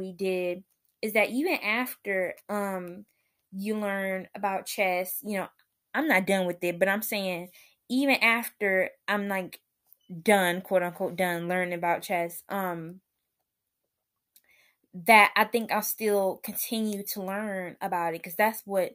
we did is that even after um you learn about chess you know i'm not done with it but i'm saying even after i'm like done quote unquote done learning about chess um that i think i'll still continue to learn about it because that's what